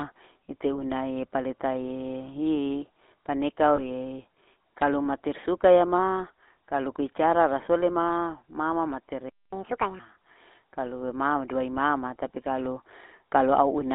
ite una palete hihi paneka ye kalu mater suka ya ma kalu kui cara rasole ma mama matere suka ya kalu ma dua imama tapi kalu au